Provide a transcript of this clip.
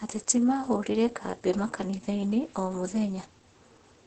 Ateti maahũrire kambĩ makanitha-inĩ o mũthenya